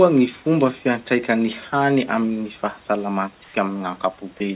gny fomba fiantraikan'ny hany amy fahasalamatsika amy ankapobeny?